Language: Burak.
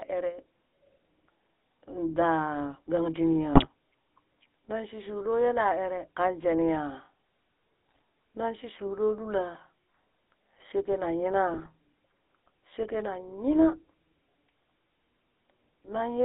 eree daa gang dinii aa, nan shi loo yela eree ka jeniaa, nan shi shuu loo lula, shekena yi na? sheke na nyina? sheke nan nyina, nan